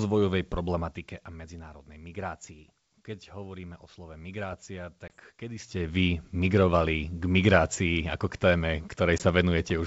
rozvojovej problematike a medzinárodnej migrácii. Keď hovoríme o slove migrácia, tak kedy ste vy migrovali k migrácii ako k téme, ktorej sa venujete